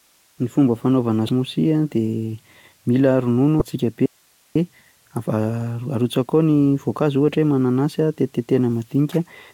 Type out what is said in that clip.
Ny fomba fanaovana smoothie a, de mila ronono mangatsiaka be, ava- arotsaka ao ny voankazo ohatra hoe mananasy tetitetehana madinika